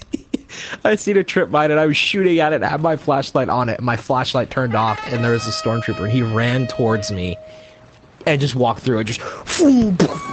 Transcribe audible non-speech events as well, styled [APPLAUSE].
I seen a trip mine and I was shooting at it, had my flashlight on it, and my flashlight turned off, and there was a stormtrooper. he ran towards me and just walked through it, just [LAUGHS]